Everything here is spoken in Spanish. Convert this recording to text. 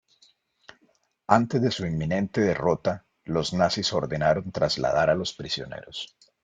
Antes de su inminente derrota, los nazis ordenaron trasladar a los prisioneros.